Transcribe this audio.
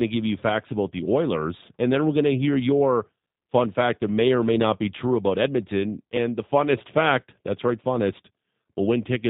to give you facts about the Oilers. And then we're going to hear your fun fact that may or may not be true about Edmonton. And the funnest fact that's right, funnest will win tickets